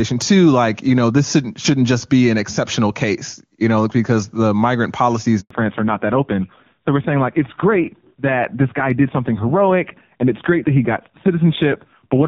too. Like, you know, this shouldn't, shouldn't just be an exceptional case, you know, because the migrant policies France are not that open. So we're saying like, it's great that this guy did something heroic and it's great that he got citizenship, but what